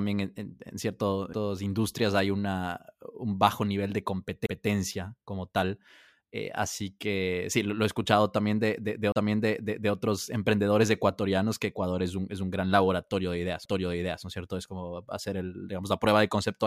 también en, cierto, ciertas industrias hay una, un bajo nivel de competencia como tal. Eh, así que sí, lo, he escuchado también de, otros emprendedores ecuatorianos que Ecuador es un, es un, gran laboratorio de ideas, ¿no es cierto? Es como hacer el, digamos, la prueba de concepto